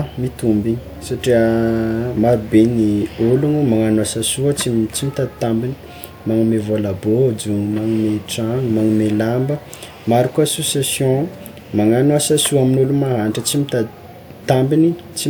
mitombiny satria marobe ny ologno magnagno tsy tsy mitady tambiny, magnome vôla bôjo, magnome tragno, magnome lamba, maro koa association magnagno asa soa amin'olo mahantra tsy mitady tambiny tsy